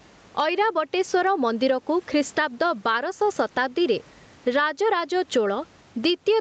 ଐରାବଟେଶ୍ୱର ମନ୍ଦିରକୁ ଖ୍ରୀଷ୍ଟାବ୍ଦ ବାରଶ ଶତାବ୍ଦୀରେ ରାଜରାଜ ଚୋଳ ଦ୍ୱିତୀୟ